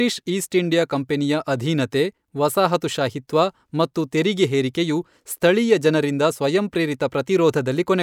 East India ಕಂಪನಿಯ ಅಧೀನತೆ, ವಸಾಹತುಶಾಹಿತ್ವ ಮತ್ತು ತೆರಿಗೆ ಹೇರಿಕೆಯು, ಸ್ಥಳೀಯ ಜನರಿಂದ ಸ್ವಯಂಪ್ರೇರಿತ ಪ್ರತಿರೋಧದಲ್ಲಿ